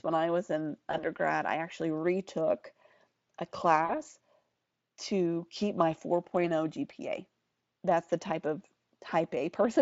When I was in undergrad, I actually retook a class to keep my 4.0 GPA. That's the type of type A